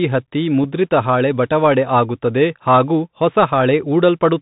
ಹತ್ತಿ ಮುದ್ರಿತ ಹಾಳೆ ಬಟವಾಡೆ ಆಗುತ್ತದೆ ಹಾಗೂ ಹೊಸಹಾಳೆ ಊಡಲ್ಪಡುತ್ತದೆ.